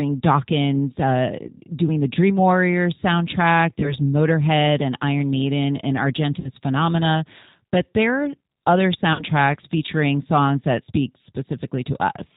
Dokken uh, doing the Dream Warriors soundtrack. There's Motorhead and Iron Maiden and Argento's Phenomena, but there are other soundtracks featuring songs that speak specifically to us